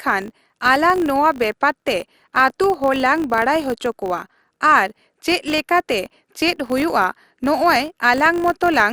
ᱠᱷᱟᱱ ᱟᱞᱟᱝ ᱱᱚᱣᱟ ᱵᱮᱯᱟᱨ ᱛᱮ ᱟᱛᱩ ᱦᱚᱲᱞᱟᱝ ᱵᱟᱰᱟᱭ ᱚᱪᱷᱚᱠᱚᱣᱟ ᱟᱨ ᱪᱮᱫ ᱞᱮᱠᱟᱛᱮ ᱪᱮᱫ ᱦᱩᱭᱩᱜ ᱟ ᱱᱚᱜᱼᱚᱭ ᱟᱞᱟᱝ ᱢᱚᱛᱚ ᱞᱟᱝ